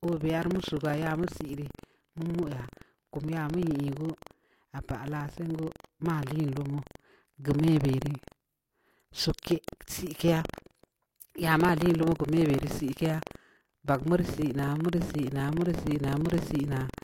ɔbiar mu suuga ya mu sii rə mummu ya'a kummu ya mu ii gue apa la siin gue ma lii lumu gou mə bere suutk siikia ya ma le ku me meri siitkia bok mur sii na mur sii- na mursii- na mur sii na'a